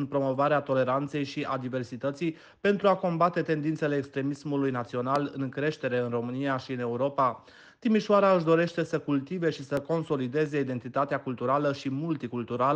promovarea toleranței și a diversității pentru a combate tendințele extremiste turismului național în creștere în România și în Europa, Timișoara își dorește să cultive și să consolideze identitatea culturală și multiculturală